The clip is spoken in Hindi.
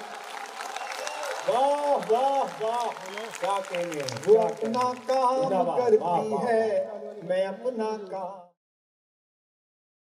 वाह वाह वाह क्या कहेंगे वो अपना काम करती है मैं अपना काम